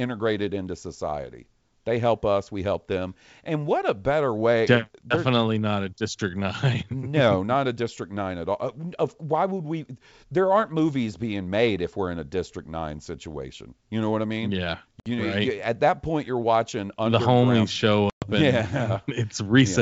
integrated into society. They help us, we help them. And what a better way. De- definitely not a District 9. no, not a District 9 at all. Uh, why would we? There aren't movies being made if we're in a District 9 situation. You know what I mean? Yeah. You know, at that point, you're watching The homies show up and yeah. it's reset.